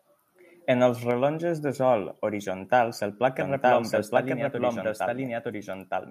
En els rellotges de sol horitzontals el pla que rep l'ombra està alineat horitzontalment.